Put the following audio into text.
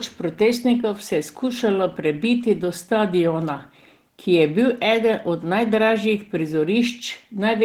protestnikov se je skušalo prebiti do stadiona, ki je bil eden od najdražjih prizorišč